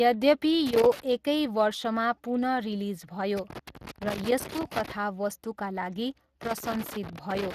यद्यपि, यो एकै वर्षमा पुन रिलिज भयो र यसको कथावस्तुका लागि प्रशंसित भयो।